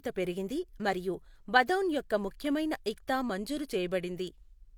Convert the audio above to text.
పెరిగింది మరియు బదౌన్ యొక్క ముఖ్యమైన ఇక్తా మంజూరు చేయబడింది.